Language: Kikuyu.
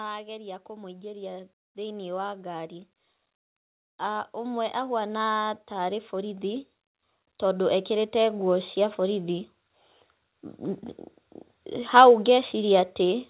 marageria kũmũingĩria thĩinĩ wa ngari. ah Ũmwe ahuana tarĩ borithi, tondũ ekĩrĩte nguo cia borithi. Haũ ngeciria atĩ,